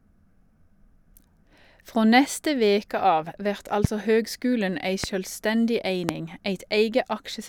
Frå neste veke av vert altså høgskulen ei sjølvstendig eining, eit eige